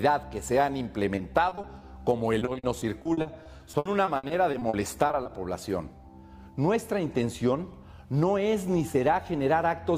que se han implementado, como el hoy no circula, son una manera de molestar a la población. Nuestra intención no es ni será generar actos